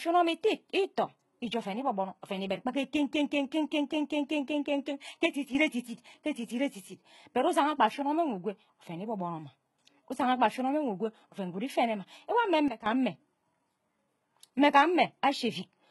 oven igbed kpa ke ken ken ken ken ken ken ken ken ken ke editdit edidit ke edidit ke edidit edidit but usanga gba afia unom woi ngha ukwo oven igbobono mma ubaga gba afia ukwe oven guud ifene mama nwo ameme kam mme mme gam ishi efia